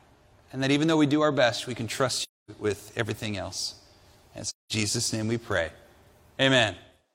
and that even though we do our best, we can trust with everything else. And it's Jesus' name we pray. Amen.